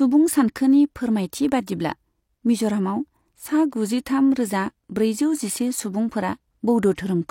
सुबुं सानखोनि फोरमायथि बादिब्ला, मिज'रामाव सा गुजिथाम रोजा ब्रैजौ जिसे सुबुंफोरा बौद्ध धोरोमखौ